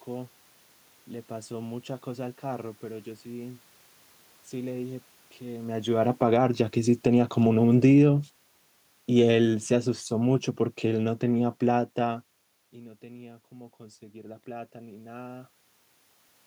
le pasó mucha cosa al carro, pero yo sí, sí le dije que me ayudara a pagar, ya que sí tenía como un hundido y él se asustó mucho porque él no tenía plata y no tenía cómo conseguir la plata ni nada.